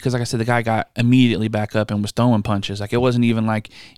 because like I said, the guy got immediately back up and was throwing punches. Like it wasn't even like